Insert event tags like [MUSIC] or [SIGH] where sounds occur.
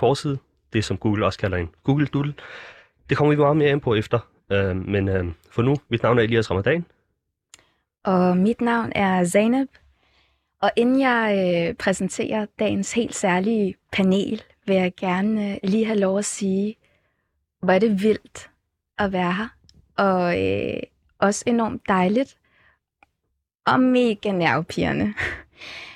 forside det, som Google også kalder en Google Doodle. Det kommer vi meget mere ind på efter, øh, men øh, for nu, mit navn er Elias Ramadan. Og mit navn er Zainab. Og inden jeg øh, præsenterer dagens helt særlige panel, vil jeg gerne øh, lige have lov at sige, hvor er det vildt at være her. Og øh, også enormt dejligt. Og mega nervepirrende. [LAUGHS]